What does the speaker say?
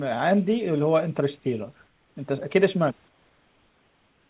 عندي اللي هو انترستيلر انت اكيد سمعت